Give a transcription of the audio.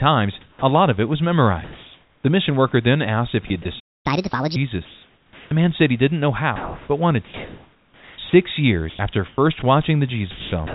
times, a lot of it was memorized. The mission worker then asked if he had decided to follow Jesus. The man said he didn't know how, but wanted to. Six years after first watching the Jesus film,